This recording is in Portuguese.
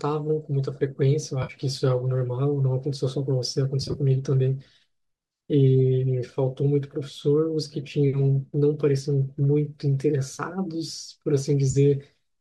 faltavam com muita frequência. Eu acho que isso é algo normal, não aconteceu só com você, aconteceu comigo também. E faltou muito professor, os que tinham não pareciam muito interessados, por assim dizer,